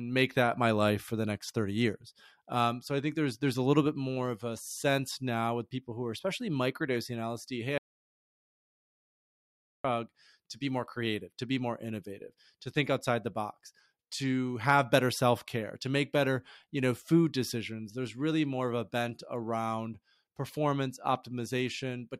make that my life for the next 30 years um, so i think there's there's a little bit more of a sense now with people who are especially microdosing lsd hey drug to be more creative to be more innovative to think outside the box to have better self-care to make better you know food decisions there's really more of a bent around performance optimization but